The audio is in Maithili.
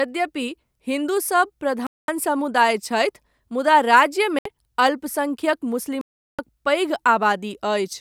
यद्यपि हिन्दू सब प्रधान समुदाय छथि, मुदा राज्यमे अल्पसङ्ख्यक मुस्लिमक पैघ आबादी अछि।